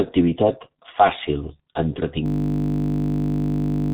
activitat fàcil, entretinguda